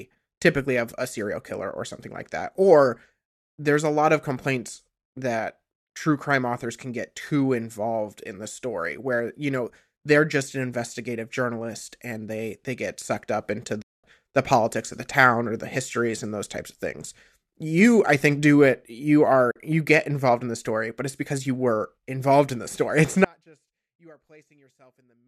typically of a serial killer or something like that or there's a lot of complaints that true crime authors can get too involved in the story where you know they're just an investigative journalist and they they get sucked up into the politics of the town or the histories and those types of things you i think do it you are you get involved in the story but it's because you were involved in the story it's not